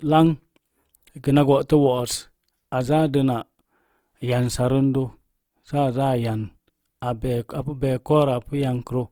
lang gəna bòtə wo'os azaa dəna yansarəndə saa zaa ayan apu beek koupro